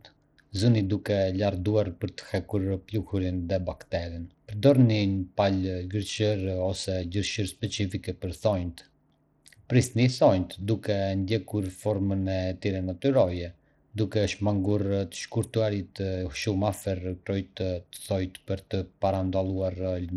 filloni duke larë duar për të hequr pluhurin dhe bakteret. Përdorni një palë gërshërë ose gërshërë specifike për thonjtë. Prisni thonjtë duke ndjekur formën e tyre natyrore, duke shmangur të shkuarit shumë afër kreut të thoit për të parandaluar